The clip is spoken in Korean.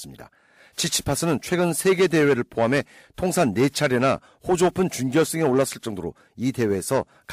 치치파스는 최근 3개 대회를 포함해 통산 4차례나 호주 오픈 준결승에 올랐을 정도로 이 대회에서